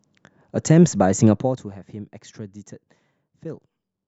attempts by Singapore to have him extradited failed